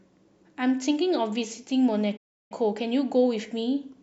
I'm thinking of visiting Monaco can you go with me